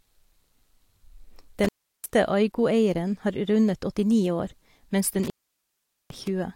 Den eldste Aygo-eieren har rundet åttini år, mens tjue.